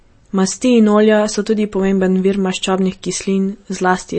Masti in olja so tudi pomemben vir maščobnih kislin, zlasti